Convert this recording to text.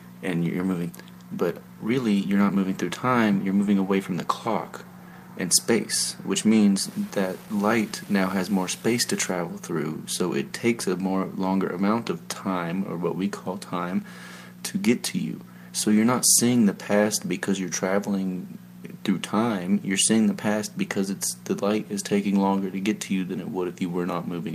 and you're moving But really, you're not moving through time, you're moving away from the clock and space, which means that light now has more space to travel through, so it takes a more longer amount of time, or what we call time, to get to you. So you're not seeing the past because you're traveling through time, you're seeing the past because it's the light is taking longer to get to you than it would if you were not moving